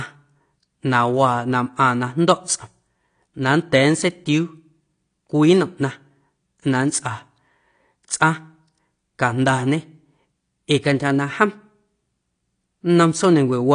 na waa na mꞌaaⁿ na jndo̱ꞌ tsꞌoom na nnda̱a̱ nntseitiuu cwii nnom ꞌnaⁿ na nntsꞌaa tsꞌaⁿ cajndañe ee cantyja na jom nnom tsjoomnancuewaañe